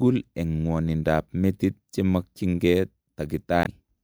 tugul eng' ng'wonindab metit chemakyinkee takitari